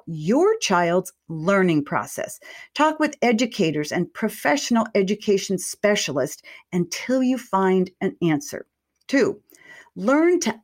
your child's learning process. Talk with educators and professional education specialists until you find an answer. Two, learn to